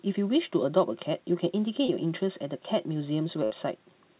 if you wish to adopt a cat you can indicate your interest at the Cat Museum's website